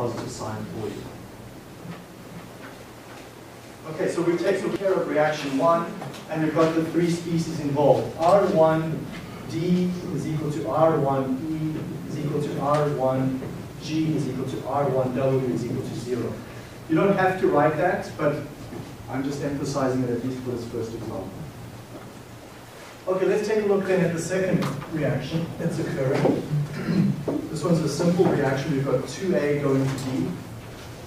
positive sign for you. Okay, so we've taken care of reaction one, and we've got the three species involved. R1 D is equal to R1, E is equal to R1, G is equal to R1, W is equal to zero. You don't have to write that, but I'm just emphasizing it at least for this first example. Okay, let's take a look then at the second reaction that's occurring. this one's a simple reaction. We've got 2A going to D.